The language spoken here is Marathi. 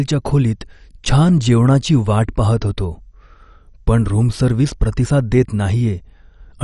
खोलीत छान जेवणाची वाट पाहत होतो, पण रूम सर्व्हिस प्रतिसाद देत नाहीये